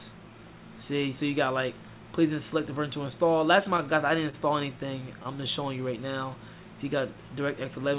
See, so you got like please select the version to install. Last time I got, I didn't install anything. I'm just showing you right now. So you got DirectX 11